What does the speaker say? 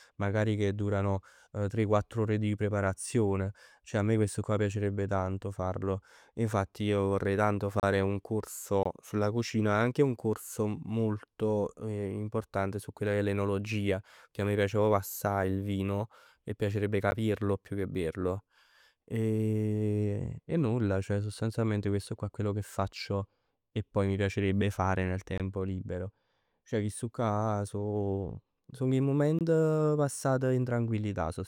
Magari che durano tre, quattro ore di preparazione. Ceh a me questo qua mi piacerebbe tanto farlo. Infatti io vorrei tanto fare un corso sulla cucina. Anche fare un corso molto importante su quella che è l'enologia. A me m' piace proprio assaje il vino e piacerebbe capirlo più che berlo. E nulla sostanzialmente questo qua è quello che faccio e poi mi piacerebbe fare nel tempo libero. Ceh chistuccà so, song 'e mument passat in tranquillità